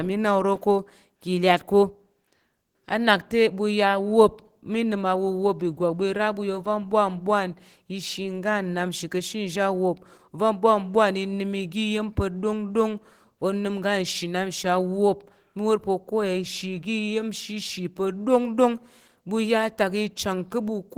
na mí na oro ko ki lyat ko. A nak te ɓu ya awop mí nəm a wuwop igwak ɓu i ra ɓu ya ovan bwanbwan ishi ngga nnap nshi ka̱she nzhi awop. Ovan bwanbwan i nəm igi iya̱m pa̱ ɗongɗong, onəm oga nshi nnap nshi awop mí wor pa̱ okoya ishi igi iya̱m shishi pa̱ ɗongɗong ɓu ya tak i chang ka̱ ɓu ko